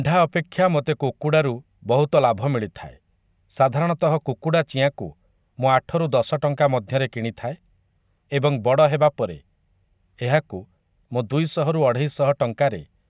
ମେଣ୍ଢା ଅପେକ୍ଷା ମୋତେ କୁକୁଡ଼ାରୁ ବହୁତ ଲାଭ ମିଳିଥାଏ ସାଧାରଣତଃ କୁକୁଡ଼ା ଚିଆଁକୁ ମୁଁ ଆଠରୁ ଦଶ ଟଙ୍କା ମଧ୍ୟରେ କିଣି ଥାଏ ଏବଂ ବଡ଼ ହେବା ପରେ ଏହାକୁ ମୁଁ ଦୁଇଶହ ରୁ ଅଢ଼େଇଶହ ଟଙ୍କାରେ